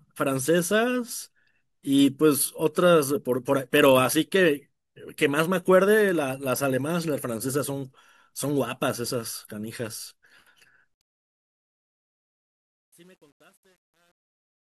francesas y pues otras por, por ahí. Pero así que que más me acuerde, la- las alemanas y las francesas son, son guapas esas canijas. Sí me contaste de haber sido un